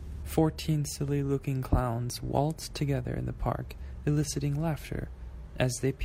Fourteen silly looking clowns waltzed together in the park eliciting laughter as they